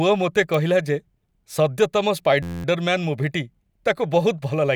ପୁଅ ମୋତେ କହିଲା ଯେ ସଦ୍ୟତମ ସ୍ପାଇଡରମ୍ୟାନ୍ ମୁଭିଟି ତାକୁ ବହୁତ ଭଲ